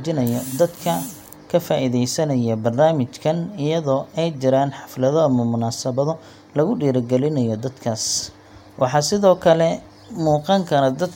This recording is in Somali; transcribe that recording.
muujinayo dadka ka faa'iideysanaya barnaamijkan, iyadoo ay jiraan xaflado ama munaasabado lagu dhiirrigelinayo dadkaas. Waxaa sidoo kale muuqan kara dadka